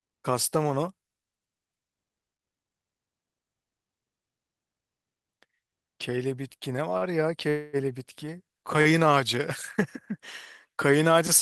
Kastamonu. Keyle bitki ne var ya keyle bitki? Kayın ağacı. Kayın ağacı